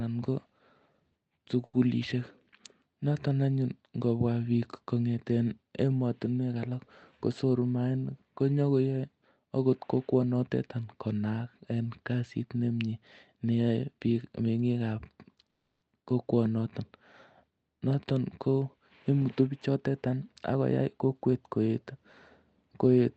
anan ko sukulishek. Notok anyun ngopwa piik kong'eten ematunwek alak kosoru maainik konyuko yae akot kokwenotetan konaak en kasit nemye neyae piik, meng'iik ap kokwanoton. Noton ko imutu pichotetan ak koyai kokwet koeet